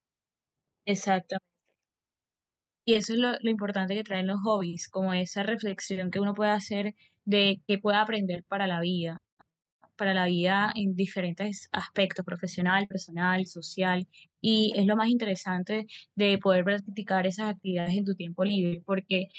Exacto. Y eso es lo, lo importante que traen los hobbies, como esa reflexión que uno puede hacer de qué puede aprender para la vida. para la vida en diferentes aspectos, profesional, personal, social, y es lo más interesante de poder practicar esas actividades en tu tiempo libre, porque